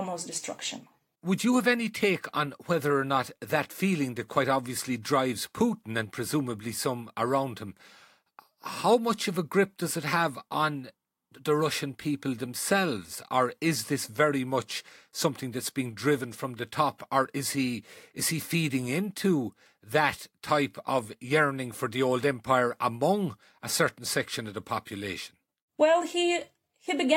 destruction. Would you have any take on whether or not that feeling that quite obviously drives Putin and presumably some around him, how much of a grip does it have on the Russian people themselves, or is this very much something that's being driven from the top, or is he is he feeding into that type of yearning for the old empire among a certain section of the population? Well, he he began